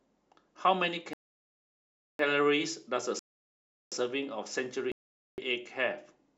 how many calories does a serving of Century Egg have